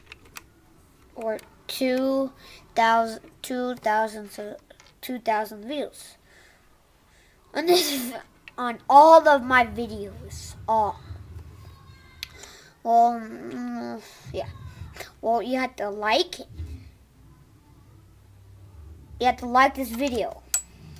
or 2,000 2000 views. On this on all of my videos. All. Well, mm, yeah. Well, you have to like. You have to like this video.